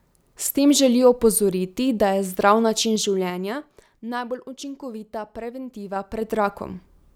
S tem želijo opozoriti, da je zdrav način življenja najbolj učinkovita preventiva pred rakom.